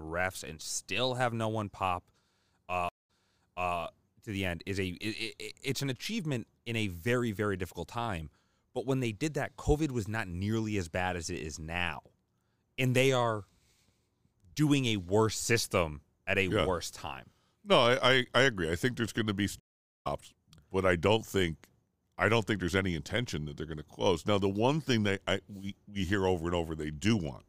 refs and still have no one pop. Uh, to the end is a it, it, it's an achievement in a very very difficult time. But when they did that, COVID was not nearly as bad as it is now, and they are doing a worse system at a yeah. worse time. No, I, I, I agree. I think there's going to be starts stops, but I don't think I don't think there's any intention that they're going to close. Now, the one thing that I, we we hear over and over they do want